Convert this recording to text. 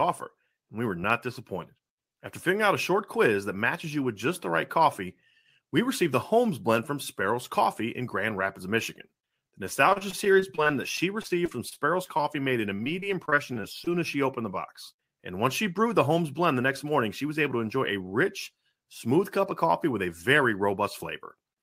offer, and we were not disappointed. After filling out a short quiz that matches you with just the right coffee, we received the Holmes blend from Sparrow's Coffee in Grand Rapids, Michigan. The Nostalgia Series blend that she received from Sparrow's Coffee made an immediate impression as soon as she opened the box. And once she brewed the Holmes blend the next morning, she was able to enjoy a rich, smooth cup of coffee with a very robust flavor.